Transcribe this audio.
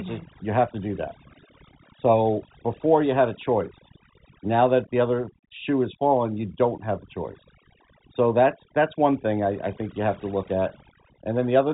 mm-hmm. just you have to do that. So before you had a choice. Now that the other shoe has fallen, you don't have a choice. So that's that's one thing I, I think you have to look at. And then the other